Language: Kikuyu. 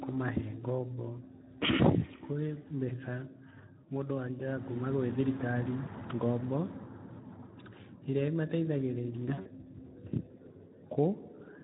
kũmahe ngombo. Kũrĩ mbeca mũndũ angĩoya kuma gwĩ thirikari, ngombo iria imateithagĩrĩria